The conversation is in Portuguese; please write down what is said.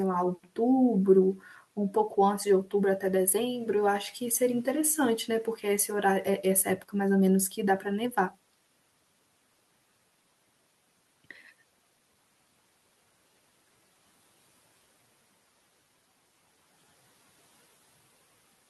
lá, outubro, um pouco antes de outubro até dezembro, eu acho que seria interessante, né, porque é esse horário, é essa época mais ou menos que dá pra nevar.